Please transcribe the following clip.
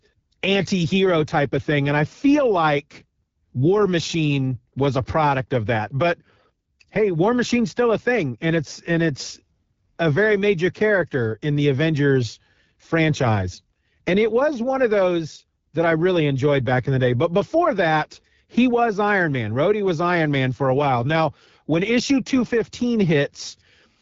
anti hero type of thing. And I feel like War Machine was a product of that. But hey, War Machine's still a thing and it's, and it's a very major character in the Avengers franchise. And it was one of those that I really enjoyed back in the day. But before that, he was Iron Man. Rhodey was Iron Man for a while. Now, when issue 215 hits,